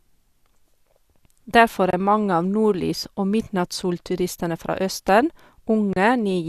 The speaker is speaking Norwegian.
Derfor er mange av nordlys- og midnattssolturistene fra Østen unge,